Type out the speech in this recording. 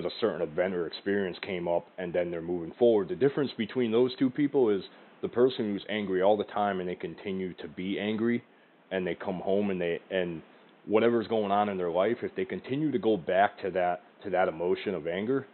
a certain event or experience came up and then they're moving forward? The difference between those two people is the person who's angry all the time and they continue to be angry and they come home and they, and, whatever's going on in their life if they continue to go back to that to that emotion of anger